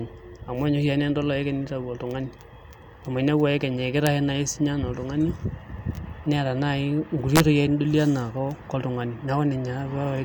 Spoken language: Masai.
amu oshi ake enidol oekeny nitau oltung'ani amu eninepu oekeny ekitashe ake naai siinye enaa oltung'ani neeta naai nkuti oitoi nidoliie enaa oltung'ani neeku ninye apa pee